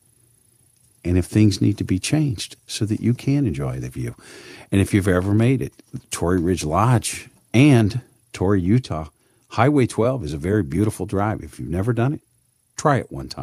and if things need to be changed so that you can enjoy the view. And if you've ever made it, Torrey Ridge Lodge and Torrey, Utah, Highway 12 is a very beautiful drive. If you've never done it, try it one time.